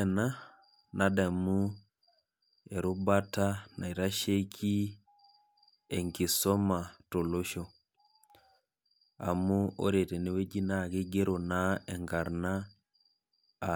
ena nadamu erubata naitasheiki enkisuma tolosho amu ore tene wueji naa keigero enkarna